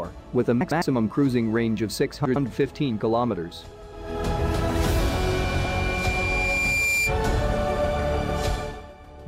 with a maximum cruising range of 615 kilometers.